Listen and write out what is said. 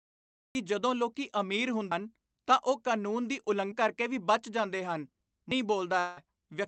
ਕੀ ਜਦੋਂ ਲੋਕ ਅਮੀਰ ਹੁੰਦੇ ਹਨ ਤਾਂ ਉਹ ਕਾਨੂੰਨ ਦੀ ਉਲੰਘਣਾ ਕਰਕੇ ਵੀ ਬਚ ਜਾਂਦੇ ਹਨ ਮਨੀ ਬੋਲਦਾ